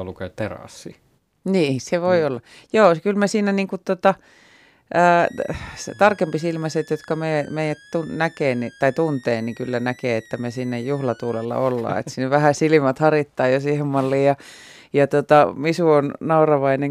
lukee terassi. Niin, se voi niin. olla. Joo, kyllä mä siinä niin kuin, tota, ää, tarkempi silmäiset, jotka me, meidät tun, näkee niin- tai tuntee, niin kyllä näkee, että me sinne juhlatuulella ollaan. että sinne vähän silmät harittaa jo siihen malliin ja, ja tota, Misu on nauravainen